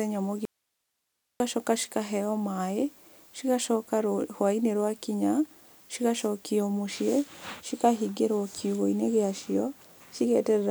mũthenya mũgima, cigacoka cikaheo maĩ, cigacoka rwainĩ rwa kinya, cigacokio mũciĩ cikahingĩrwo kiugũinĩ gĩacio, cigeterera